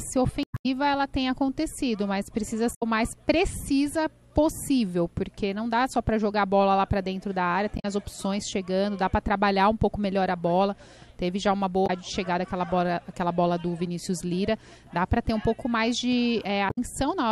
ofensiva ela tem acontecido, mas precisa o mais precisa possível, porque não dá só para jogar a bola lá para dentro da área, tem as opções chegando, dá para trabalhar um pouco melhor a bola teve já uma boa de chegar daquela bola, aquela bola do Vinícius Lira. Dá para ter um pouco mais de é, atenção na